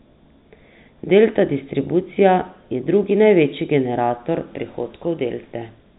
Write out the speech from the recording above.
Delta Distribucija je drugi največji generator prihodkov Delte.